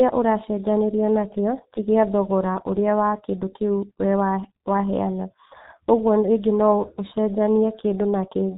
ũracenjanĩrio na kĩo ti gĩa thogora wa kĩrĩa we wa heyana, ũguo rĩngĩ no ũcenjanie kĩndũ na kĩngĩ,